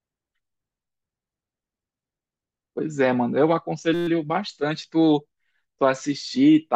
Pois é, mano, eu aconselho bastante tu, tu assistir e